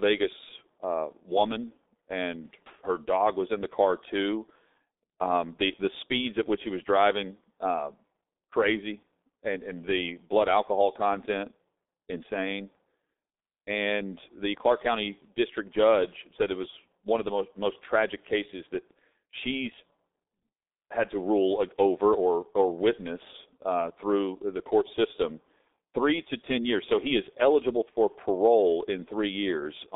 Vegas uh, woman, and her dog was in the car too. Um, the, the speeds at which he was driving, uh, crazy and, and the blood alcohol content insane and the clark county district judge said it was one of the most, most tragic cases that she's had to rule over or, or witness uh, through the court system three to 10 years. So he is eligible for parole in three years